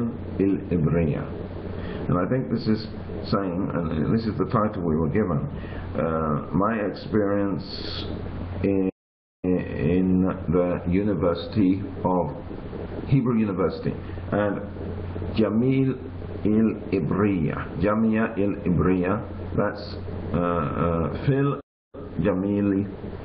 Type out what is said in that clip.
Il الإبرية and I think this is saying and this is the title we were given uh, my experience in, in the University of Hebrew University and Jamil il Ibriya Jamia il Ibriya that's uh, uh, Phil Jamili